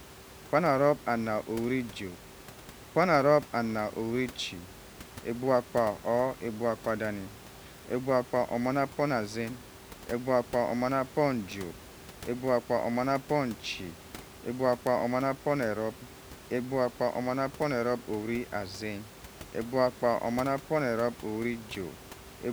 abgubha kpa omanna po anna abgubha kpa omanna po erop anna omanna naira asan abgubha kpa omanna po erop omanna naira achi abgubha kpa omanna po erop anna owit cho omanna